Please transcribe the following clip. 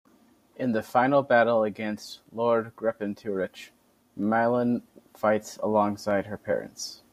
In the final battle against Lord Geperunitch, Mylene fights alongside her parents.